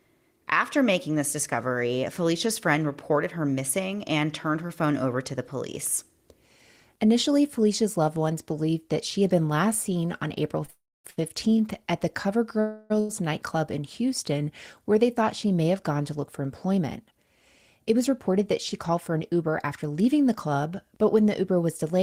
After making this discovery, Felicia's friend reported her missing and turned her phone over to the police. Initially, Felicia's loved ones believed that she had been last seen on April 15th at the CoverGirls nightclub in Houston, where they thought she may have gone to look for employment. It was reported that she called for an Uber after leaving the club, but when the Uber was